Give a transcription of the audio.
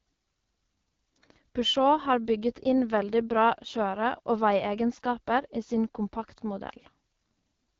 Peugeot har bygget inn veldig bra kjøre- og veiegenskaper i sin kompaktmodell.